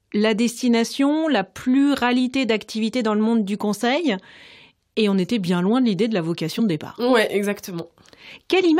la destination, la pluralité d'activités dans le monde du conseil. Et on était bien loin de l'idée de la vocation de départ. Oui, exactement. Quelle image